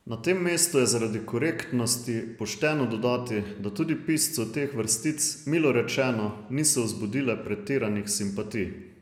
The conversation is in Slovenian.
Na tem mestu je zaradi korektnosti pošteno dodati, da tudi piscu teh vrstic, milo rečeno, niso vzbudile pretiranih simpatij.